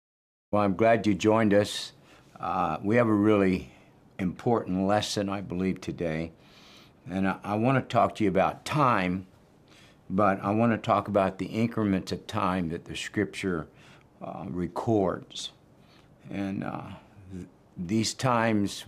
Well, I'm glad you joined us. Uh, we have a really important lesson, I believe, today. And I, I want to talk to you about time, but I want to talk about the increments of time that the scripture uh, records. And uh, th these times,